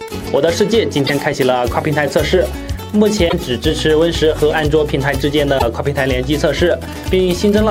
我的世界》今天开启了跨平台测试，目前只支持 Win 十和安卓平台之间的跨平台联机测试，并新增